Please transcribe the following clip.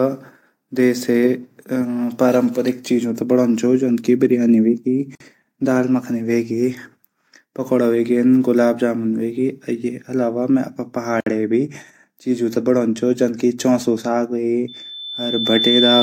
देश क पारम्परिक चीजों थै बणादू। जनकी विरयानी ह्वेगे दाल मखानी हवेग्या। पकोडा ह्वगेन गुलाब जामुन हवगेन ये अलावा मी अपड पहाडा भी चीजो थै बणादू छ जनकि चैसू साग भटट दाल